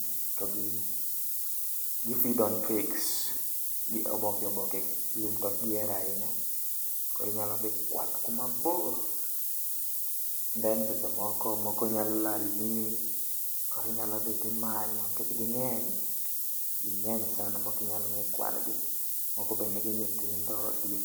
to gi, gi feed on twigs, gi oboke oboke gi. Lum tok gihero ahinya, korinyalo dhi kwath kuma bor. Then seche moko, moko nyalo lalni, korinyalo dhi timanyo nikech ging'eny. Ging'eny sana mokinyal ng'e kwan gi, moko be nigi nyithindo. Diek